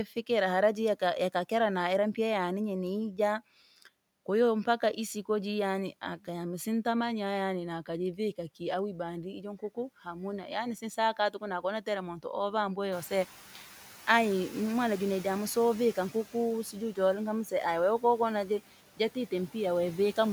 yafikire hara jira yaka yakakera naira mpiya yaanije yija. Kwahiyo mpaka isiko jii yaani aka yami sintamanya yaani nakajivika kii ahu ibandi iyo nkuku! Hamuna yaani sinsaka tuku nakonateyeri muntu ova mbiwa yoseya, ayi mwala junaidi amusivovika nkuku, sijui njoli nkamuseya aha wekokonaji. Jatite mpia wevika